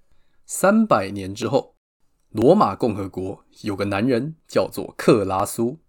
三百年之后，罗马共和国有个男人叫做克拉苏，